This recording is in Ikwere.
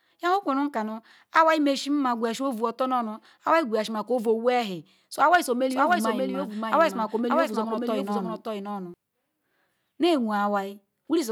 yeheme kanu awai mesi nma qwe yasi ovu owewhi so awai someli ovu ma yinma awai soma ko-ome-ovu zaotonuonu nyeweawai wuti